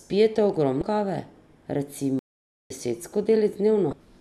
Spijete ogromno kave, recimo deset skodelic dnevno?